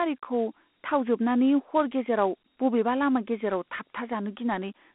गारिखौ थाव जोबनानै हर गेजेराव बबेबा लामा गेजेराव थाबथाजानो गिनानै